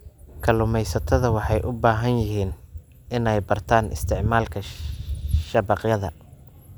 Kalluumeysatada waxay u baahan yihiin inay bartaan isticmaalka shabaqyada.